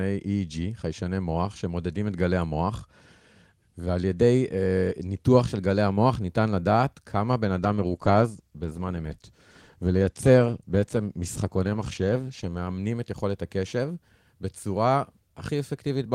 EEG, חיישני מוח, שמודדים את גלי המוח, ועל ידי אה, ניתוח של גלי המוח ניתן לדעת כמה בן אדם מרוכז בזמן אמת, ולייצר בעצם משחקוני מחשב שמאמנים את יכולת הקשב בצורה הכי אפקטיבית